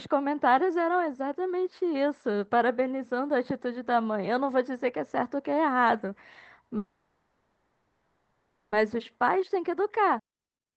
comentários eram exatamente isso, parabenizando a atitude da mãe. Eu não vou dizer que é certo ou que é errado, mas os pais têm que educar.